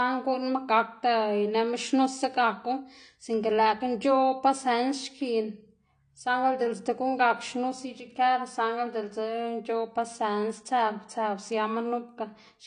bukwaꞌn guꞌnnma gakda ineꞌma xnuse gaku singa lëꞌkga nc̲h̲oꞌb pasëns xkiꞌn saꞌngl diꞌltse ti guꞌn gak xnuse ic̲h̲ikeda saꞌngl nap diꞌltse nc̲h̲oꞌb pasëns tsëw tsëw siama nupga